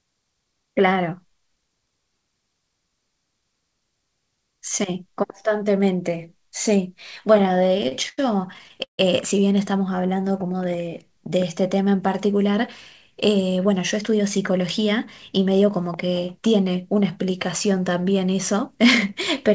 claro. Sí, constantemente, sí. Bueno, de hecho, eh, si bien estamos hablando como de, de este tema en particular, eh, bueno, yo estudio psicología y medio como que tiene una explicación también eso, Pero